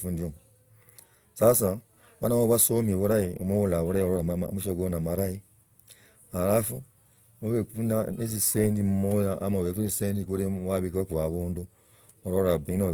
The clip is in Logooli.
ndio sasa abana baba nibasomi burahi moora bulahi amaisha koko na amarahi halafu nobaku ne tsisendi mmsya ama ol ne tzisanti ko wabigaku abundu, nolola kandi